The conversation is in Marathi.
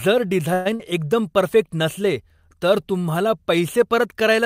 जर डिझाईन एकदम परफेक्ट नसले तर तुम्हाला पैसे परत करायला